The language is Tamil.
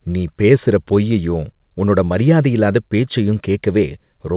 நீ பேசுற பொய்யையும், உன்னோட மரியாதையில்லாத பேச்சையும் கேக்கவே